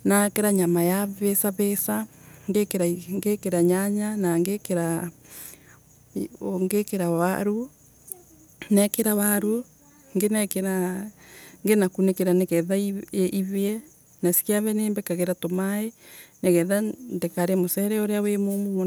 Ni ikina nyama ya visa visa ngikera waru nikena waru nginekanikira nginnya ivie na nimbikagira mai nigetha ndikarie mucele wi munyaru